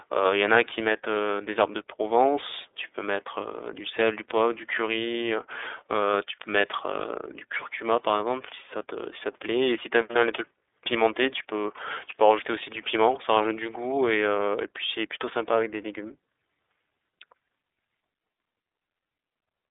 Euh, Il y en a qui mettent euh, des herbes de Provence, tu peux mettre euh, du sel, du poivre, du curry, euh, euh, tu peux mettre euh, du curcuma par exemple si ça te, si ça te plaît. Et si t'aimes bien les trucs pimentés, tu peux, tu peux rajouter aussi du piment, ça rajoute du goût et, euh, et puis c'est plutôt sympa avec des légumes.